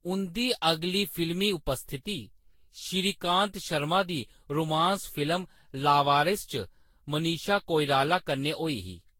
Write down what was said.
उंʼदी अगली फिल्मी उपस्थिति श्रीकांत शर्मा दी रोमांस फिल्म लावारिस च मनीषा कोइराला कन्नै होई ही।